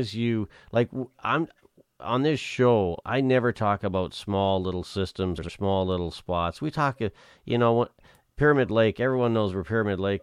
as you like i'm on this show i never talk about small little systems or small little spots we talk uh, you know pyramid lake everyone knows where pyramid lake